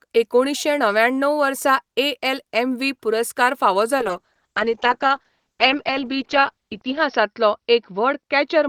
एकुणीशें णव्याण्णव वर्सा एएल एमव्हीपी पुरस्कार फावो जालो आनी ताका एमएलबीच्या इतिहासांतलो एक व्हड कॅचर